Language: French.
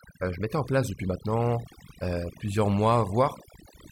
je mettais en place depuis maintenant plusieurs mois, voire